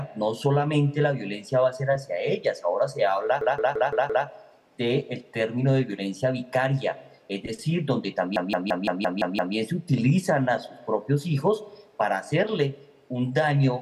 no solamente la violencia va a ser hacia ellas, ahora se habla del el término de violencia vicaria, es decir, donde también se utilizan a sus propios hijos para hacerle un daño